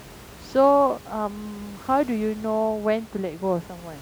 so um how do you know when to let go someone